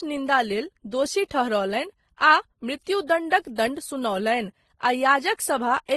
ईशनिन्दा लेल दोषी ठहरौलनि आ मृत्युदण्डक दण्ड सुनौलनि आ याजक सभा